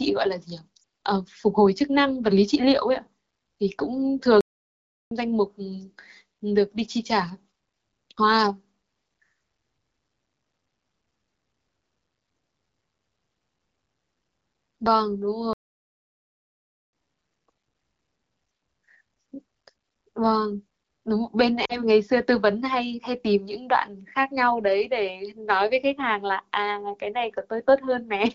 trị gọi là gì nhỉ? Ờ, phục hồi chức năng vật lý trị liệu ấy ạ, thì cũng thường trong danh mục ừm, được đi chi trả. Wow, vâng, đúng rồi. Vâng, đúng bên em ngày xưa tư vấn hay hay tìm những đoạn khác nhau đấy để nói với khách hàng là à cái này của tôi tốt hơn này.